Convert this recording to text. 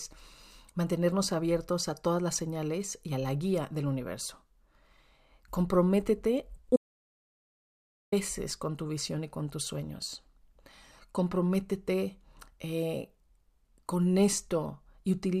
mantenernos abiertos a todas las señales y a la guía del universo. Comprométete veces con tu visión y con tus sueños. Comprométete eh, con esto y